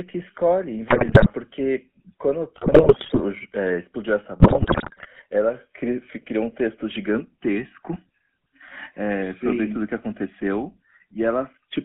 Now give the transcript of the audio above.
que escolhe invalidar, porque quando, quando é, explodiu essa bomba, ela cri, criou um texto gigantesco é, sobre tudo que aconteceu. E ela, tipo,